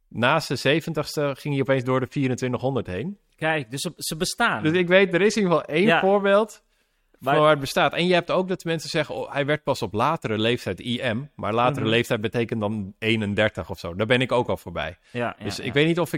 na zijn 70ste ging hij opeens door de 2400 heen. Kijk, dus ze, bestaan. Dus ik weet, er is in ieder geval één voorbeeld van waar het bestaat. En je hebt ook dat mensen zeggen, oh, hij werd pas op latere leeftijd IM. Maar latere mhm. leeftijd betekent dan 31 of zo. Daar ben ik ook al voorbij. dus ik weet niet of,